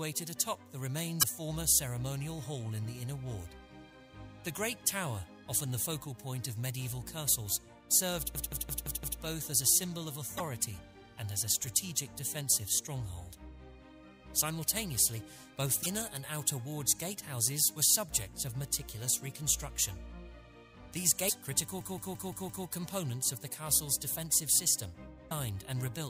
atop the remains the former ceremonial hall in the inner ward. The Great Tower, often the focal point of medieval castles, served both as a symbol of authority and as a strategic defensive stronghold. Simultaneously, both the inner and outer ward's gatehouses were subjects of meticulous reconstruction. These gatehouses, critical components of the castle's defensive system, redesigned and rebuilt